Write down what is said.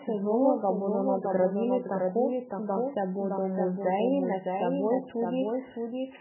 Z novo sezono ga bodo nadgradili tako, da se bodo muzeji med seboj tudi